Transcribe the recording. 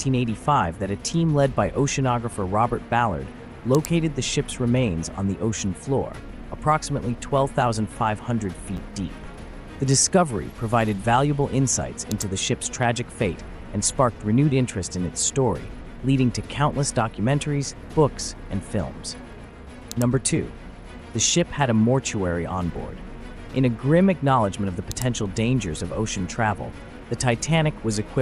1985 that a team led by oceanographer Robert Ballard located the ship's remains on the ocean floor, approximately 12,500 feet deep. The discovery provided valuable insights into the ship's tragic fate and sparked renewed interest in its story, leading to countless documentaries, books, and films. Number 2. The ship had a mortuary on board. In a grim acknowledgement of the potential dangers of ocean travel, the Titanic was equipped